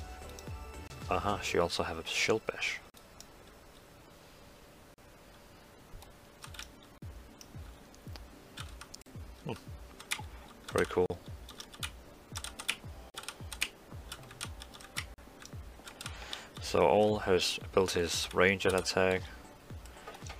uh -huh, she also have a shield bash Hmm. Very cool. So all his built range and attack,